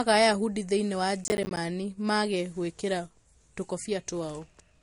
Ayahudi thĩinĩ wa Njĩrĩmani mage gwĩkĩra tũkũbia twao?